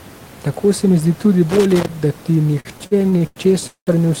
Tako se mi zdi tudi bolje, da ti nihče ničesar ne